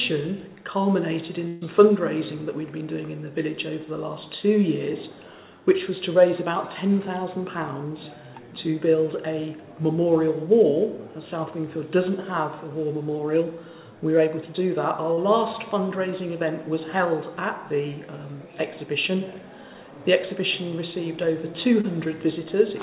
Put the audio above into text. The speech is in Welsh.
culminated in some fundraising that we'd been doing in the village over the last two years, which was to raise about £10,000 to build a memorial wall, as South Wingfield doesn't have a war memorial, we were able to do that. Our last fundraising event was held at the um, exhibition. The exhibition received over 200 visitors, it